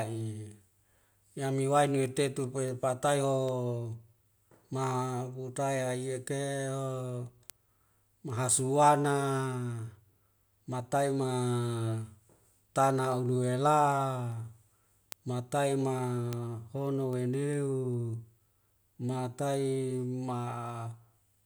hela'i ya miwai niwi tetu puya patai oooo ma butaia iya ke o mahasuana matai ma tana ulu yela matai ma hono endeu matai ma